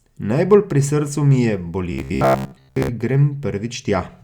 Najbolj pri srcu mi je Bolivija, ker grem prvič tja.